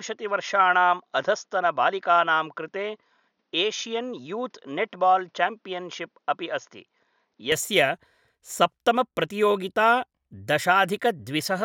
वर्षाणाम् अधस्तन बालिकानां कृते Asian youth netball championship अपि अस्ति, यस्य सप्तमप्रतियोगिता दशाधिक द्विसहस्र